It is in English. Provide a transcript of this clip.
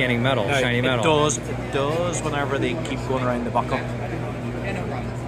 scanning metal, shiny metal. It does. It does whenever they keep going around the buccal? up.